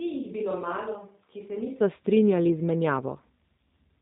Ni jih bilo malo, ki se niso strinjali z menjavo.